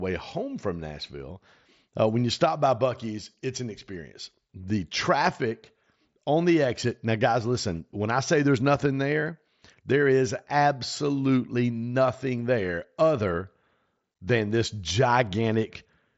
way home from Nashville, uh, when you stop by Buc-ee's, it's an experience. The traffic on the exit. Now, guys, listen, when I say there's nothing there, there is absolutely nothing there other than this gigantic